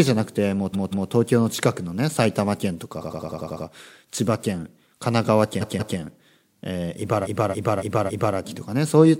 じゃなくてもう東京の近くのね埼玉県とか千葉県神奈川県、えー、茨城とかねそういう